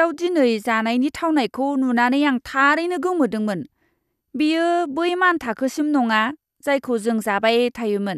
दिनै जानायनि थावनायखौ नुनानै आं थारैनो गोमोदोंमोन। बेयो बै मानथाखोसिम नङा, जायखौ जों जाबाय थायोमोन!